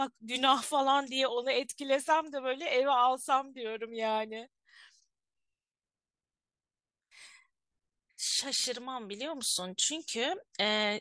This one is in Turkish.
bak günah falan diye onu etkilesem de böyle eve alsam diyorum yani. Şaşırmam biliyor musun? Çünkü e,